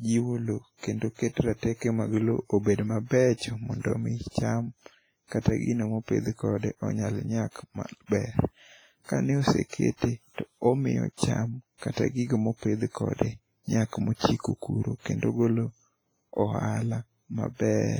jiwo lowo kendo keto roteke mag lowo obed mabecho mondo mi cham kata gigo mopidh kode onyal nyak maber. Kane osekete to omiyo chama kata gigo mopidh kode nyak mochiko kuro kendo golo ohala maber